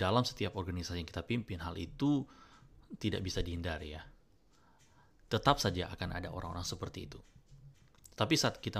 dalam setiap organisasi yang kita pimpin, hal itu tidak bisa dihindari ya tetap saja akan ada orang-orang seperti itu. Tapi saat kita